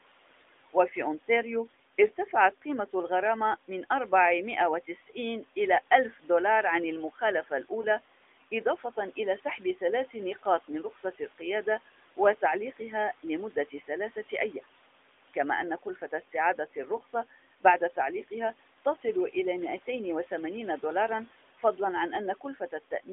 وفي أونتاريو ارتفعت قيمة الغرامة من 490 إلى 1000 دولار عن المخالفة الأولى إضافة إلى سحب ثلاث نقاط من رخصة القيادة وتعليقها لمدة ثلاثة أيام كما أن كلفة استعادة الرخصة بعد تعليقها تصل إلى 280 دولارا فضلا عن أن كلفة التأمين